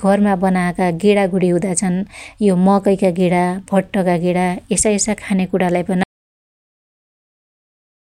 घरमा बनायाका गेणागुणी हुदा छन् यो मकैका गेणा, भट्टका गेणा यसायसा खानेकुणालाई पन